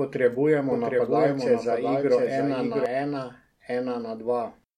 potrebujemo napadalce za igro ena na ena, ena na dva.